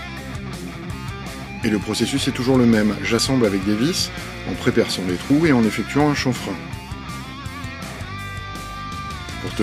Et le processus est toujours le même, j'assemble avec des vis, en préperçant les trous et en effectuant un chanfrein. Pour